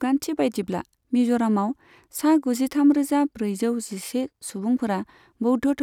रेबगान्थि बायदिब्ला मिज'रामआव सा गुजिथामरोजा ब्रैजौ जिसे सुबुंफोरा बौद्ध